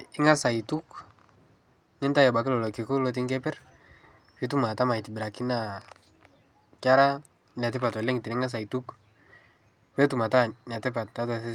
ing'aas aituuk nintaai abakii leloo lkikoo lootii keeper pii ituum atamaa aitibirakii naa keraa netipaat oleng' tining'aas aituuk pee ataa netipaat te atua